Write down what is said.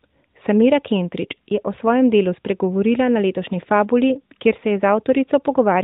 Samira Kentrić je o svojem delu spregovorila na letošnji Fabuli, kjer se je z avtorico pogovarjal